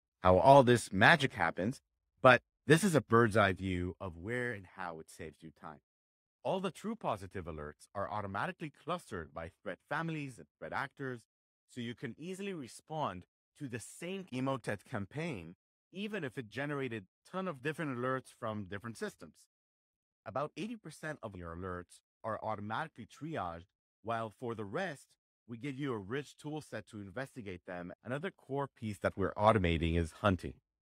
how all this magic happens, but this is a bird's eye view of where and how it saves you time. All the true positive alerts are automatically clustered by threat families and threat actors, so you can easily respond to the same Emotet campaign, even if it generated ton of different alerts from different systems. About 80% of your alerts are automatically triaged, while for the rest, we give you a rich tool set to investigate them. Another core piece that we're automating is hunting